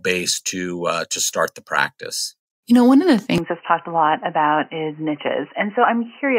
base to uh, to start the practice. You know, one of the things that's talked a lot about is niches. And so I'm curious,